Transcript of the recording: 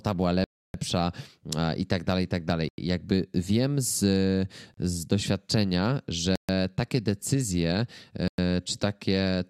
ta była lepsza i tak dalej, i tak dalej. Jakby wiem z, z doświadczenia, że takie decyzje, czy takie,